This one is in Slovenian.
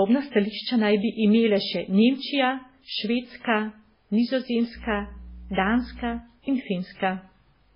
Podobna stališča naj bi imele še Nemčija, Švedska, Nizozemska, Danska in Finska.